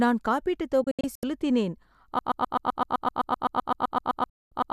நான் காப்பீட்டுத் தொகையை செலுத்தினேன்